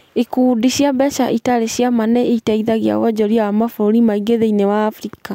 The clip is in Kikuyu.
Ikundi cia mbeca itarĩ cia ma nĩ ĩteithagia wonjoria wa mabũrũri maingĩ thĩinĩ wa Afrika.